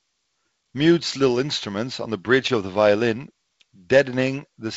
Mutes little instruments on the bridge of the violin, deadening the